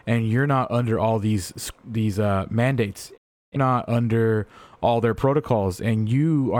and you're not under all these these uh, mandates not under all their protocols and you